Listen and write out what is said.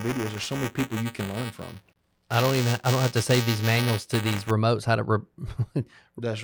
videos. There's so many people you can learn from. I don't even I don't have to save these manuals to these remotes how to. Re- That's